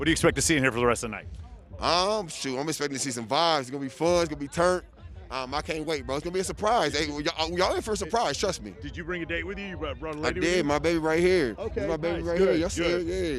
do you expect to see in here for the rest of the night? Um, shoot, I'm expecting to see some vibes. It's gonna be fun. It's gonna be turned. Um, I can't wait, bro. It's gonna be a surprise. Hey, y'all, oh, in for a surprise. Trust me. Did you bring a date with you? You brought a lady. I did. My baby right here. Okay. This my baby nice. right good, here. Yeah.